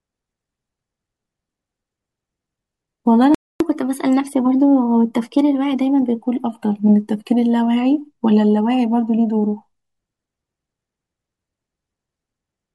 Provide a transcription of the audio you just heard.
والله انا كنت بسأل نفسي برضو هو التفكير الواعي دايما بيكون افضل من التفكير اللاواعي ولا اللاواعي برضو ليه دوره